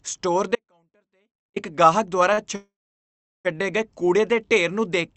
store ਦੇ ਇਕ ਗਾਹਕ ਦੁਆਰਾ ਛੱਡੇ ਗਏ ਕੂੜੇ ਦੇ ਢੇਰ ਨੂੰ ਦੇਖ